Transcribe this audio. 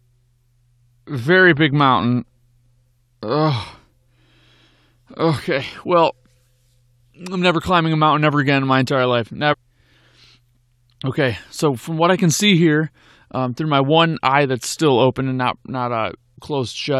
very big mountain. Ugh. Okay, well, I'm never climbing a mountain ever again in my entire life. Never, Okay, so from what I can see here, um, through my one eye that's still open and not not uh, closed shut,